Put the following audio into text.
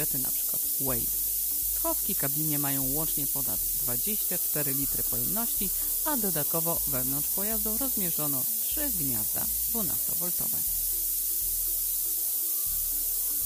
np. Waze. Schowki w kabinie mają łącznie ponad 24 litry pojemności, a dodatkowo wewnątrz pojazdu rozmieszczono 3 gniazda 12V.